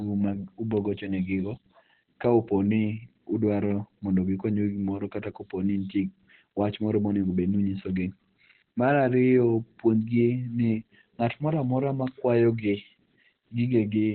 u ma ubogocho negi go. Ka opo ni udwaro mondo gikonyu e gi gimoro kata kopo ni nitie wach moro monego bedni unyisogi. Marariyo, puonjgi ni ng'at moramora ma kwayogi gigegi